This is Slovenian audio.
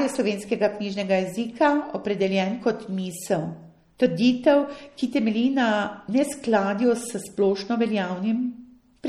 slovenskega knjižnega jezika opredeljen kot misel, trditev, ki temelji na neskladju s splošno veljavnim,